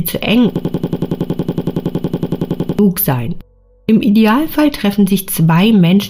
zu eng genug sein. Im Idealfall treffen sich zwei Menschen,